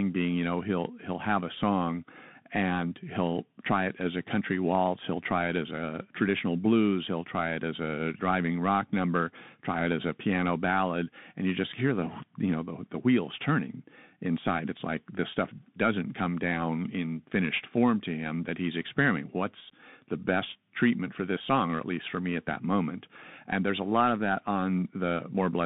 being, you know, he'll he'll have a song and he'll try it as a country waltz, he'll try it as a traditional blues, he'll try it as a driving rock number, try it as a piano ballad, and you just hear the you know the, the wheels turning inside. It's like the stuff doesn't come down in finished form to him that he's experimenting. What's the best treatment for this song, or at least for me at that moment? And there's a lot of that on the More Blood,